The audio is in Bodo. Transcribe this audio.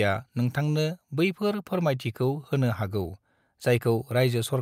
नोंथांनो बैफोर फोरमायथिखौ होनो हागौ जायखौ रायजो